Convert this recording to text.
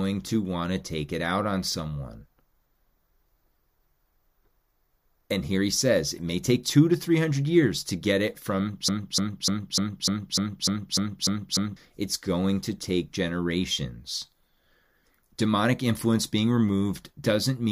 to want to take it out on someone. And here he says it may take two to 300 years to get it from It's going to take generations. Demonic influence being removed doesn't mean